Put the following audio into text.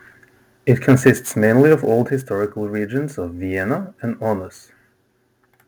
It consists mainly of old historical regions of Viena and Aunus.